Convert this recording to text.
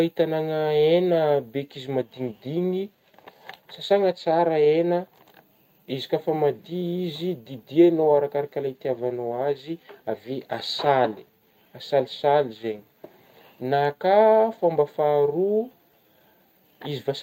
hitagnagna hegna be k'izy efa mahadignidigny sasagna tsara hegna izy ka efa madiy izy didignao araka hitiavagnao azy avy eo asaly asalisaly zegny na ka fômba faharoa izy